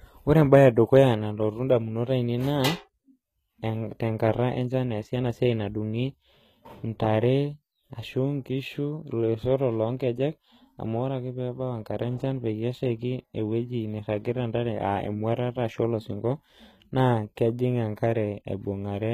Ore embae edukuya nalotu ndamunot ainei naa tenkata enchan easi enasiai nadungi ntare ashu nkishu iloisotok lonkejek amu ore ake pebau enkata enchan peyie eshaiki ewueji nairagita ntare aa emuatata ashu olosinko naa kejing enkare aibungare